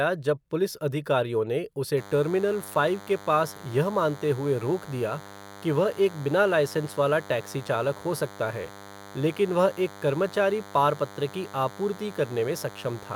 जब पुलिस अधिकारियों ने उसे टर्मिनल फ़ाइव के पास यह मानते हुए रोक दिया कि वह एक बिना लाइसेंस वाला टैक्सी चालक हो सकता है, लेकिन वह एक कर्मचारी पार पत्र की आपूर्ति करने में सक्षम था।